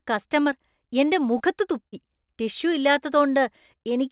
Customer എന്‍റെ മുഖത്ത് തുപ്പി. ടിഷ്യു ഇല്ലാത്തതോണ്ട് എനിക്ക്